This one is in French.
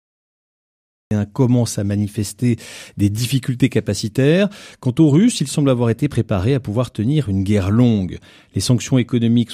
Européens commencent à manifester des difficultés capacitaires. Quant aux Russes, ils semblent avoir été préparés à pouvoir tenir une guerre longue. Les sanctions économiques